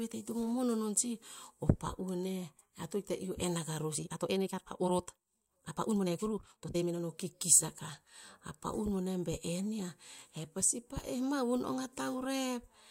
pet eh i to momon onon sih, o pa'un eh iatohikta iu en akah ror sih, eato en yah kapa orot. A pa'un boneh kuruh, to temenon o kikis akah. A pa'un bone be en iah, epasi pai mahun ong a tavurev.